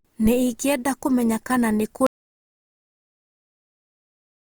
Nĩ ingĩenda kũmenya kana nĩ kũrĩ